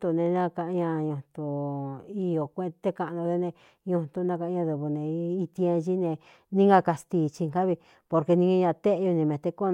ne nakaꞌan ña ñutu iō kueté kaꞌnu dé ne ñutu nákaꞌan ñadɨvɨ neī itin en chí ne níngakastiicsin ngá vi porkē niña ña téꞌñú ni mete kó